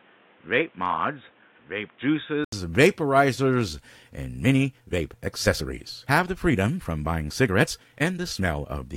vape mods, vape juices, vaporizers, and many vape accessories. Have the freedom from buying cigarettes and the smell of the